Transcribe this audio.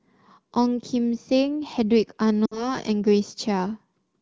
Ong Kim Seng Hedwig Anuar and Grace Chia